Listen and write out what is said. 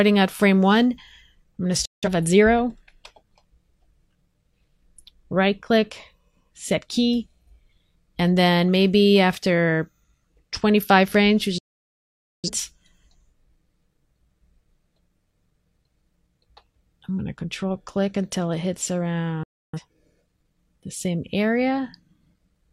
at frame one, I'm going to start off at zero. Right click, set key. And then maybe after 25 frames, which second, I'm going to control click until it hits around the same area.